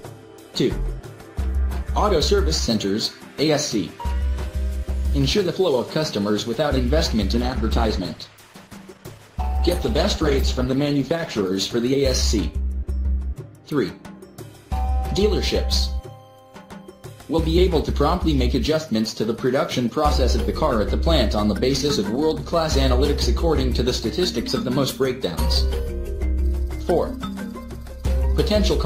2. Auto Service Centers, ASC. Ensure the flow of customers without investment in advertisement. Get the best rates from the manufacturers for the ASC. 3. Dealerships will be able to promptly make adjustments to the production process of the car at the plant on the basis of world-class analytics according to the statistics of the most breakdowns. 4. Potential